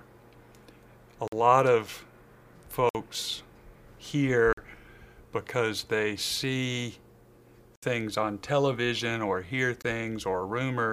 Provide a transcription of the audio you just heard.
a lot of folks here because they see things on television or hear things or rumors